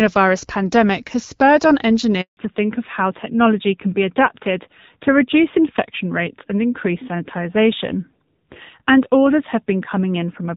coronavirus pandemic has spurred on engineers to think of how technology can be adapted to reduce infection rates and increase sanitisation. And orders have been coming in from